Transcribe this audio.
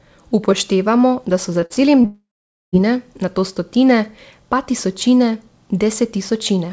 Upoštevamo, da so za celim desetine, nato stotine, pa tisočine, desettisočine...